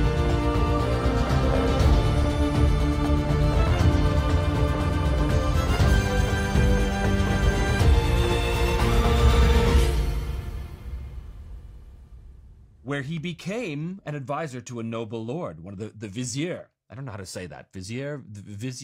where he became an advisor to a noble lord, one of the, the vizier. I don't know how to say that. Vizier? Vizier?